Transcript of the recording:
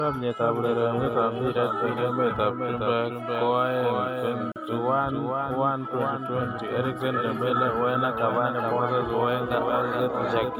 Chomset ab urerenet ab mbiret eng emet ab chumbek koaeng' 21.01.2020: Eriksen, Dembele, Werner, Cavani, Moses, Wenger, Holgate, Shaqiri